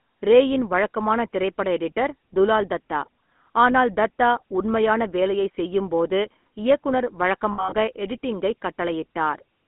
ரேயின் வழக்கமான திரைப்பட எடிட்டர் துலால் தத்தா, ஆனால் தத்தா உண்மையான வேலையைச் செய்யும்போது இயக்குனர் வழக்கமாக எடிட்டிங்கைக் கட்டளையிட்டார்.